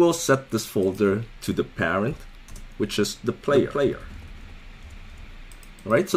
we'll set this folder to the parent which is the player all right so